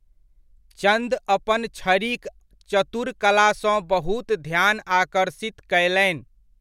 चंद अपन छड़ीक चतुर कलासँ बहुत ध्यान आकर्षित कयलनि।